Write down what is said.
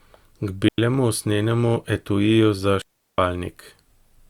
K belemu usnjenemu etuiju za ščipalnik.